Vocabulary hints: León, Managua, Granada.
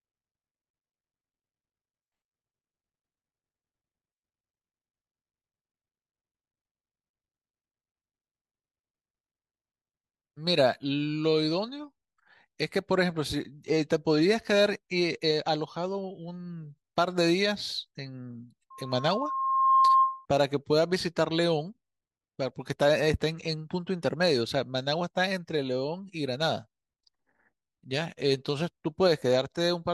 Mira, lo idóneo es que, por ejemplo, si eh, te podrías quedar eh, eh, alojado un par de días en, en Managua para que puedas visitar León, pa- porque está, está en, en punto intermedio, o sea, Managua está entre León y Granada, ¿ya? Entonces tú puedes quedarte un par